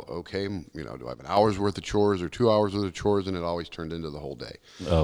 okay, you know, do I have an hour's worth of chores or two hours worth of chores? And it always turned into the whole day. Oh